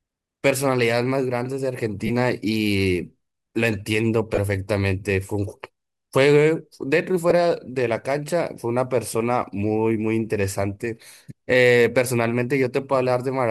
personalidades más grandes de Argentina y lo entiendo perfectamente. Fue, un fue dentro y fuera de la cancha, fue una persona muy, muy interesante. Eh, personalmente, yo te puedo hablar de